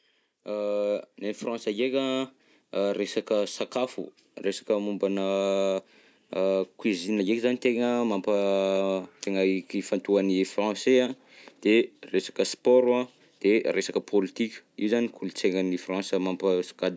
Nen'i France ndreka, resaka sakafo, resaka momba ana cuisine ndreka zany no tegna mampa- ifantohan'ny Français an, de resaka sport a de resaka politika, i zany kolon'tsainan'i France mampasongadina